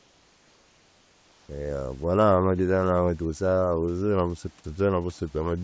Gona amma dîdaa na dugusa aguzuu na busug tuzoo na busug amma